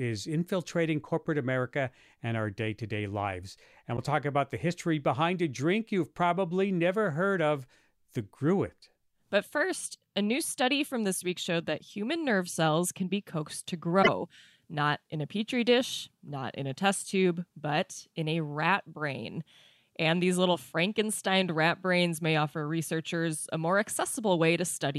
is infiltrating corporate America and our day to day lives. And we'll talk about the history behind a drink you've probably never heard of the Gruit. But first, a new study from this week showed that human nerve cells can be coaxed to grow, not in a petri dish, not in a test tube, but in a rat brain. And these little Frankenstein rat brains may offer researchers a more accessible way to study